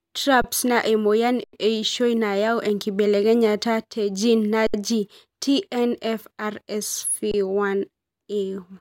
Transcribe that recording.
TRAPS na emoyian eishoi nayau enkibeleknyata te gene naaji. TNFRSF1A.